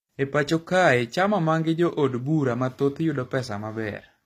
E pacho kae chama mangi jo od bura mathoth yudo pesa maber